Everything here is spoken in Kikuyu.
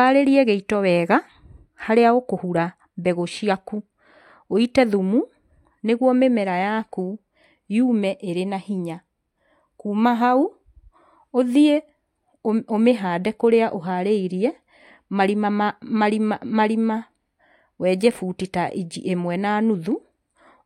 uharĩrie gĩito wega harĩa ũkũhũra mbegũ ciakũ, ũite thũmũ nĩgũo mĩmera yakũ yũme ĩrĩ na hinya. Kĩma haũ, ũthiĩ ũmĩ, ũmĩhande kũrĩa ũharĩirie marima ma marima ma wenje bũti ta ĩmwe na nũthũ